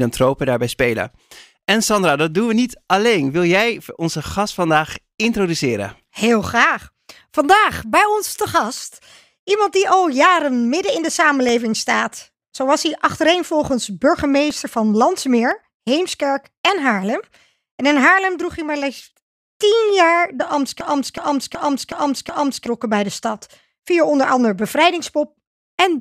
filantropen daarbij spelen. En Sandra, dat doen we niet alleen. Wil jij onze gast vandaag introduceren? Heel graag. Vandaag bij ons te gast iemand die al jaren midden in de samenleving staat. Zo was hij achtereenvolgens burgemeester van Landsmeer, Heemskerk en Haarlem. En in Haarlem droeg hij maar liefst tien jaar de ambtsketting betrokken bij de stad, via onder andere Bevrijdingspop en